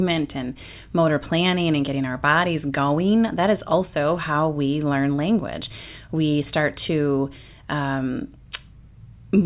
movement and motor planning and getting our bodies going. That is also how we learn language. We start to um,